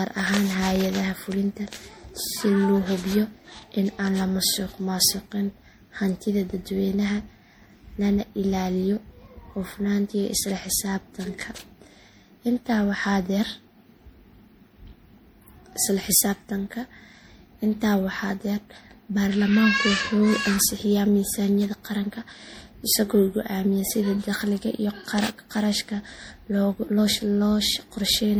ahaan hay’adaha fulinta si loo hubiyo in aan la musuqmaasuqin hantida dadweynaha lana ilaaliyo hufnaanta iyo isla xisaabtanka. Intaa waxaa dheer baarlamaanku wuxuu ansixiyaa miisaaniyadda qaranka isagoo go’aamiya sida dakhliga iyo kharashka loo qorsheynayo